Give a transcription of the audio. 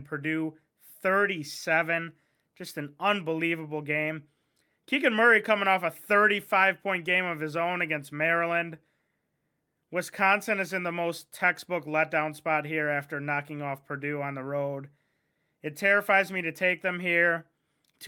Purdue 37. Just an unbelievable game. Keegan Murray coming off a 35 point game of his own against Maryland. Wisconsin is in the most textbook letdown spot here after knocking off Purdue on the road. It terrifies me to take them here.